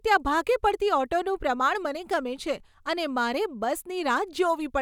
ત્યાં ભાગે પડતી ઓટોનું પ્રમાણ મને ગમે છે અને મારે બસની રાહ જોવી